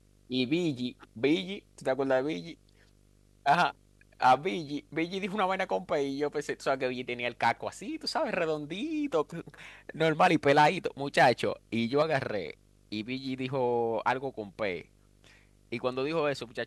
y Billy, Billy, ¿tú te acuerdas de Billy? Ajá. A Billy, Billy dijo una vaina con P y yo pensé, tú sabes que Billy tenía el caco así, tú sabes, redondito, normal y peladito, muchacho. Y yo agarré y Billy dijo algo con P. Y cuando dijo eso, muchacho,